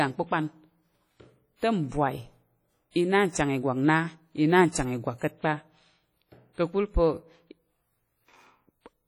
n kpa̱rkpan. Te mbwai i na nchang ìgwak na, i na nchang ìgwak ka̱t kpa ka̱ kul pa̱